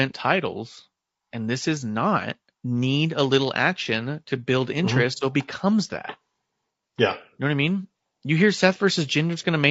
titles, and this is not, need a little action to build mm-hmm. interest, mm-hmm. so it becomes that. Yeah. You know what I mean? You hear Seth versus Jinder's going to main